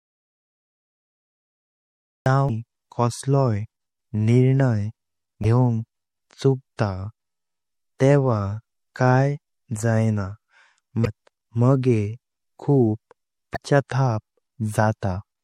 जाव कसलो निर्णय घेवंग चुकता तेवा काई जायना मात मागे चूप पछयाताप जात।